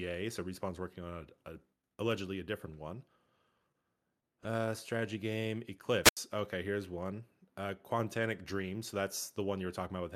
EA. So Respawn's working on a, a, allegedly a different one. Uh, strategy game Eclipse. Okay, here's one. Uh, Quantanic Dream. So that's the one you were talking about with